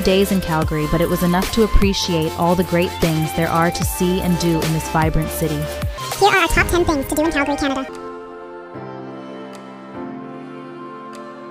days in Calgary, but it was enough to appreciate all the great things there are to see and do in this vibrant city. Here are our top 10 things to do in Calgary, Canada.